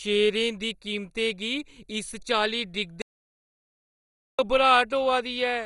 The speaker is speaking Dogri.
शेयरें दी कीमतें गी इस चाल्ली डिगदे घबराट होआ दी ऐ।